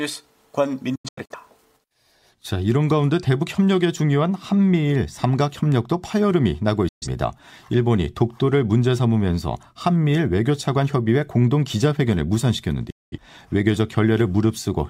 뉴스 권민철입니다. 자, 이런 가운데 대북 협력에 중요한 한미일 삼각 협력도 파열음이 나고 있습니다. 일본이 독도를 문제 삼으면서 한미일 외교차관 협의회 공동 기자회견을 무산시켰는데요. 외교적 결례를 무릅쓰고